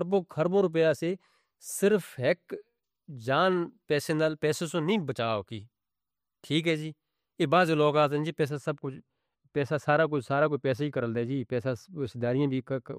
اربوں کھربوں روپیہ سے صرف ایک جان پیسے نال پیسے سو نہیں بچاؤ کی۔ ٹھیک ہے جی۔ یہ بعض لوگ آدھیں جی پیسہ سب کچھ۔ پیسہ سارا کچھ۔ سارا کچھ پیسے ہی کرلیں۔ پیسہ اس داریوں دی